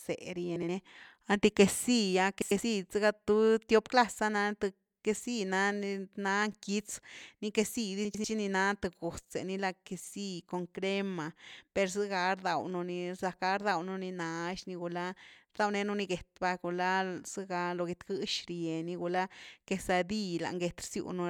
zéh rieni, qinty quesill’a quesill zëga tiop clas za nani, quesill na nina quitz, ni quesill dis ni, tchi ni na th gutz’e ni la queisill cun crema, per zega rdaw nu ni, zack ga rdaw nuni nax ni gula rdaw nenu ni get va, gulá zega lo get gëx rie ni, gula quesadill lany get rziu nú ni